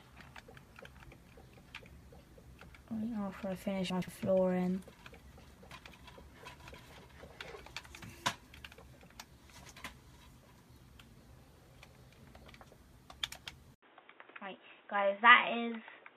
after I finish my flooring. Right, guys, that is